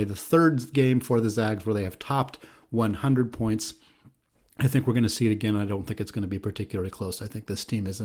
the third game for the Zags where they have topped 100 points. I think we're going to see it again. I don't think it's going to be particularly close. I think this team is an